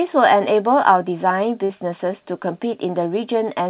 this will enable our design businesses to compete in the region and